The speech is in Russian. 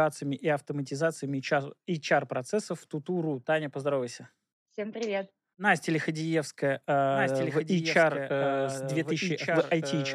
и автоматизациями HR-процессов HR в Тутуру. Таня, поздоровайся. Всем привет. Настя Лиходиевская э, в HR э, с 2000, в IT HR